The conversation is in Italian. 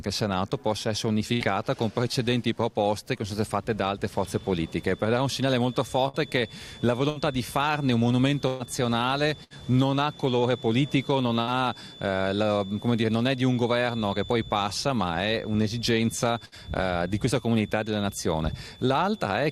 anche al Senato, possa essere unificata con precedenti proposte che sono state fatte da altre forze politiche per dare un segnale molto forte che la volontà di farne un monumento nazionale non ha colore politico, non, ha, eh, la, dire, non è di un governo governo che poi passa, ma è un'esigenza eh, di questa comunità e della nazione. L'altra è che il